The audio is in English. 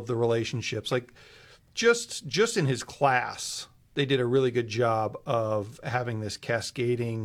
of the relationships like just just in his class they did a really good job of having this cascading